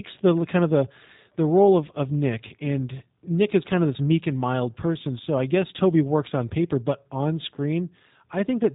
the kind of the the role of of Nick and Nick is kind of this meek and mild person. So I guess Tobey works on paper, but on screen, I think that